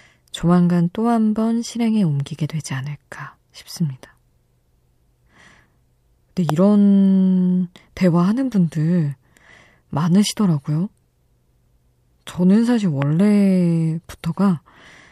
조만간 또 한 번 실행에 옮기게 되지 않을까 싶습니다. 근데 이런 대화하는 분들 많으시더라고요. 저는 사실 원래부터가